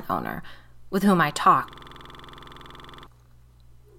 owner, with whom I talked